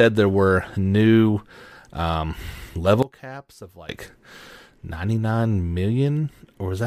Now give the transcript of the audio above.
there were new um, level caps of like 99 million or is